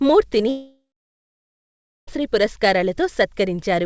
మూర్తిని పద్మశ్రీ పురస్కారాలతో సత్కరించారు.